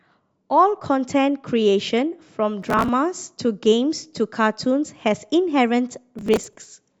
all content creation from dramas to games to cartoons has inherent risks